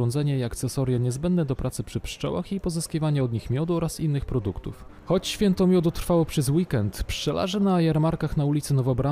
urządzenie i akcesoria niezbędne niezbędne do pracy przy pszczołach i pozyskiwania od nich miodu oraz innych produktów. Choć święto miodu trwało przez weekend, pszczelarze na jarmarkach na ulicy Nowobramskiej